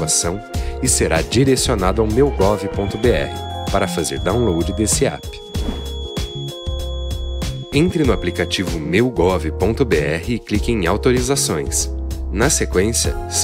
e será direcionado ao meugov.br para fazer download desse app. Entre no aplicativo meugov.br e clique em Autorizações. Na sequência,